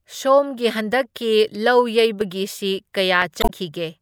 ꯁꯣꯝꯒꯤ ꯍꯟꯗꯛꯀꯤ ꯂꯧ ꯌꯩꯕꯒꯤꯁꯤ ꯀꯌꯥ ꯆꯪꯈꯤꯒꯦ?